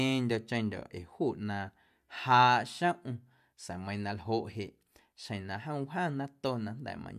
cheⁿndyo̱ cheⁿndyo̱ ee juꞌ na jaaꞌ xomꞌm sa̱a̱ meiiⁿ na ljoꞌ jeꞌ xjeⁿ na jom wjaⁿ nato jnda̱